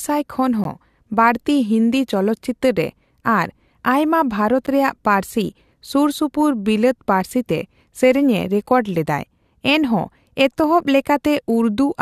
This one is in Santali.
ᱜᱮᱥᱟᱭ ᱠᱷᱚᱱ ᱦᱚᱸ ᱵᱟᱲᱛᱤ ᱦᱤᱱᱫᱤ ᱪᱚᱞᱚᱛ ᱪᱤᱛᱟᱹᱨ ᱨᱮ ᱟᱨ ᱟᱭᱢᱟ ᱵᱷᱟᱨᱚᱛ ᱨᱮᱭᱟᱜ ᱯᱟᱹᱨᱥᱤ ᱥᱩᱨ ᱥᱩᱯᱩᱨ ᱵᱤᱞᱟᱹᱛ ᱯᱟᱹᱨᱥᱤ ᱛᱮ ᱥᱮᱨᱮᱧ ᱮ ᱨᱮᱠᱚᱨᱰ ᱞᱮᱫᱟᱭ ᱾ ᱮᱱᱦᱚᱸ ᱮᱛᱚᱦᱚᱵ ᱞᱮᱠᱟᱛᱮ ᱩᱨᱫᱩ